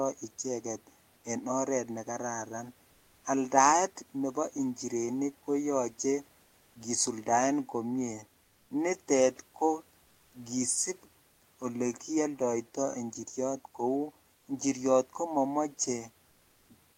icheket en oret nekararan aldaet Nebo injirenik koyache kesuldaen komie nitet KO kesibbolekiyoldoito injiriot Kou ak injiriot komamache